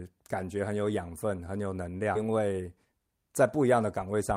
感觉很有养分、很有能量，为。在不一样的岗位上